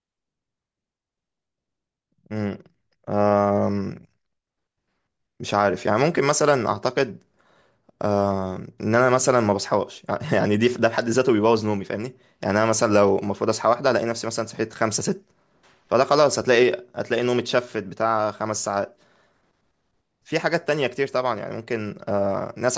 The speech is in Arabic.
مم. آم، مش عارف يعني ممكن مثلا اعتقد آم، ان انا مثلا ما بصحاش يعني دي ده في حد ذاته بيبوظ نومي فاهمني يعني انا مثلا لو المفروض اصحى واحده الاقي نفسي مثلا صحيت خمسة ست فده خلاص هتلاقي هتلاقي نومي اتشفت بتاع خمس ساعات في حاجات تانية كتير طبعا يعني ممكن آه ناس